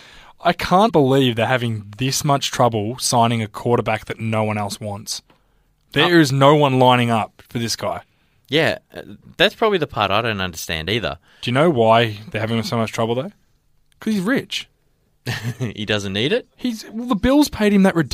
I can't believe they're having this much trouble signing a quarterback that no one else wants. There uh, is no one lining up for this guy. Yeah, uh, that's probably the part I don't understand either. Do you know why they're having so much trouble though? because he's rich. he doesn't need it. He's well, the Bills paid him that